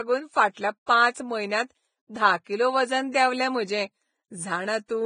लागून फाटल्या पांच म्हयन्यांत धा किलो वजन देंवलें म्हजें, जाणा